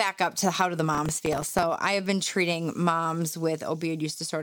back up to how do the moms feel. So I have been treating moms with opioid use disorder